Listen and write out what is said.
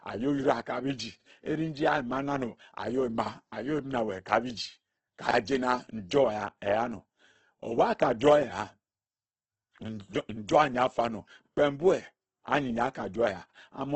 ayura kabiji ere nji ayima nanoo ayima na wae kaniji kajena njor eya eyanor ebu akajoer eya njud njor anui afarnor kpe mbhue anyi nor akajoer eya